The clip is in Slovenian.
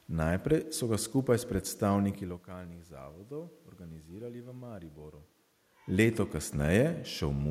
Najprej so ga skupaj s predstavniki lokalnih zavodov organizirali v Mariboru, leto kasneje še v